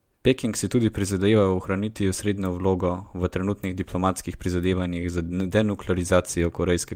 Peking si tudi prizadeva ohraniti osrednjo vlogo v trenutnih diplomatskih prizadevanjih za denuklearizacijo Korejskega